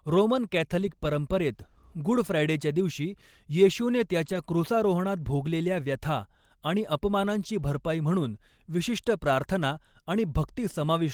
Roman Catholic परंपरेत, good फ्रायडेच्या दिवशी येशूने त्याच्या क्रूसारोहणात भोगलेल्या व्यथा आणि अपमानांची भरपाई म्हणून विशिष्ट प्रार्थना आणि भक्ती समाविष्ट